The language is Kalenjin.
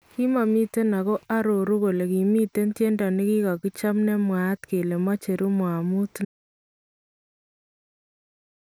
Kimamiten ako arooruu kole kimiiten tyendo nekikichop nemwaat kele macheruu mwawuut